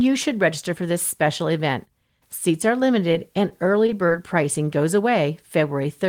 you should register for this special event. Seats are limited and early bird pricing goes away February